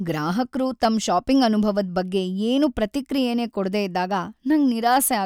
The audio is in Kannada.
ಗ್ರಾಹಕ್ರು ತಮ್ ಷಾಪಿಂಗ್ ಅನುಭವದ್ ಬಗ್ಗೆ ಏನೂ ಪ್ರತಿಕ್ರಿಯೆನೇ ಕೊಡ್ದೇ ಇದ್ದಾಗ ನಂಗ್ ನಿರಾಸೆ